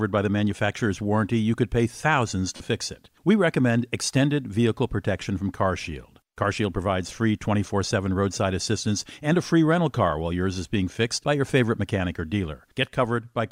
by the manufacturer's warranty, you could pay thousands to fix it. We recommend extended vehicle protection from CarShield. CarShield provides free 24/7 roadside assistance and a free rental car while yours is being fixed by your favorite mechanic or dealer. Get covered by